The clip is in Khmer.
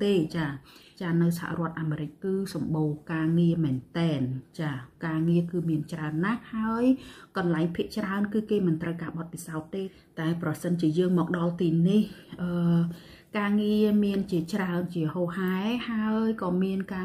ទេចាចានៅសហរដ្ឋអាមេរិកគឺសម្បូរការងារមែនតែន ចាការងារគឺមានច្រើនណាស់ហើយ កន្លែងភាគច្រើន គឺគេមិនត្រូវការបទពិសោធន៍ទេ តែប្រសិនជាយើងមកដល់ទីនេះអឺការងារមានជាច្រើនជាហោហែហើយក៏មានកា